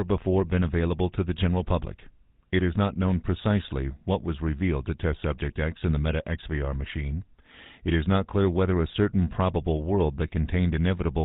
before been available to the general public. It is not known precisely what was revealed to test subject X in the Meta XVR machine. It is not clear whether a certain probable world that contained inevitable